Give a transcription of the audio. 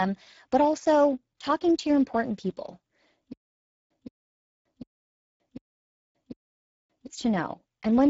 them, but also talking to your important people your needs to know, and when